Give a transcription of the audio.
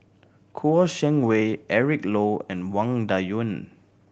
Kouo Shang Wei Eric Low and Wang Dayuan